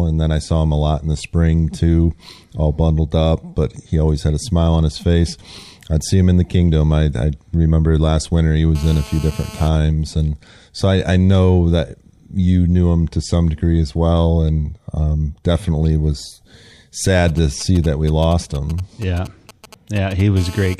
And then I saw him a lot in the spring, too, all bundled up, but he always had a smile on his face. I'd see him in the kingdom. I, I remember last winter he was in a few different times. And so I, I know that you knew him to some degree as well, and um, definitely was sad to see that we lost him. Yeah. Yeah, he was a great